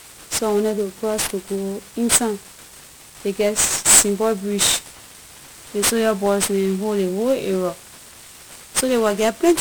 so we wanted to cross to go in town ley get st. Paul bridge ley soldier boys neh hold ley whole area so ley was get plenty